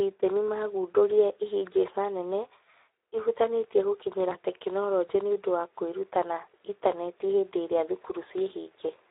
iteme magũndũrire ihĩngica nene ihutanĩtie gũkinyĩra tekinoronjĩ nĩũndũ wa kũĩruta na intaneti hĩndĩ ĩrĩa thukuru ciĩhinge ?